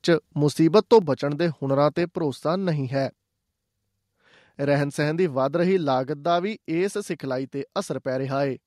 ਮੁਸੀਬਤ ਤੋਂ ਬਚਣ ਦੇ ਹੁਨਰਾਂ ਤੇ ਭਰੋਸਾ ਨਹੀਂ ਹੈ ਰਹਿਣ-ਸਹਿਣ ਦੀ ਵੱਧ ਰਹੀ ਲਾਗਤ ਦਾ ਵੀ ਇਸ ਸਿਖਲਾਈ ਤੇ ਅਸਰ ਪੈ ਰਿਹਾ ਹੈ